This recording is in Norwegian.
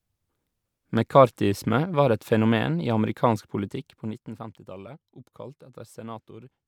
«McCarthyisme» var et fenomen i amerikansk politikk på 1950-tallet, oppkalt etter senator